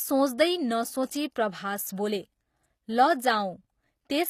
सोच्दै नसोची प्रभास बोले, ल जाऔँ त्यस